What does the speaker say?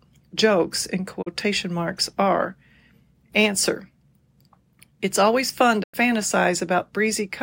jokes in quotation marks are. Answer It's always fun fantasize about breezy